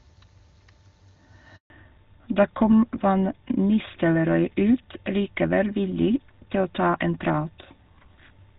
Da kom van Nistelrooy ut, likevel villig til å ta en prat.